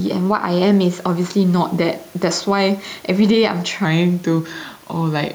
and what I am is obviously not that that's why everyday I'm trying to oh like